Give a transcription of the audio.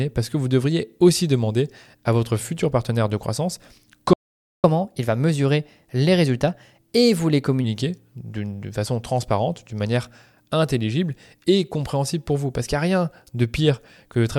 parce que vous devriez aussi demander à votre futur partenaire de croissance comment il va mesurer les résultats et vous les communiquer d'une façon transparente, d'une manière intelligible et compréhensible pour vous. Parce qu'il n'y a rien de pire que de travailler